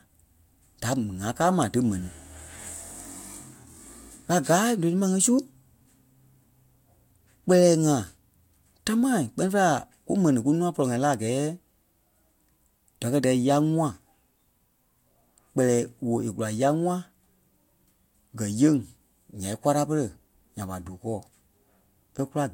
da ŋ̀aa káa ma dí mɛni ɓa gàa lonii ma ŋí su kpɛlɛɛ-ŋai damaa kpɛ́ni fêi la ku mɛni kúnûa pɔlɔ-ŋai lá a gɛɛ da kɛ́ díyɛɛ yá ŋûa kpɛlɛɛ woo é kula yá ŋûa gɛ yeŋ ǹyai kwara pere nya ɓa Dukɔɔ é kula